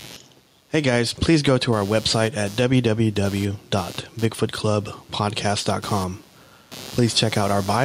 Hey guys, please go to our website at www.bigfootclubpodcast.com. Please check out our